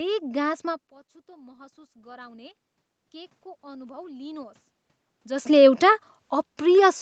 हरेक गाँसमा पछुतो महसुस गराउने केकको अनुभव लिनुहोस् जसले एउटा अप्रिय